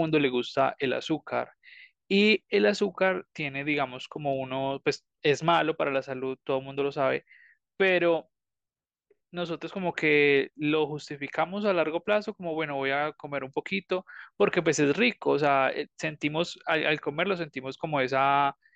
mundo le gusta el azúcar y el azúcar tiene, digamos, como uno, pues es malo para la salud, todo el mundo lo sabe, pero nosotros como que lo justificamos a largo plazo, como bueno, voy a comer un poquito, porque pues es rico, o sea, eh, sentimos, al, al comerlo sentimos como esa,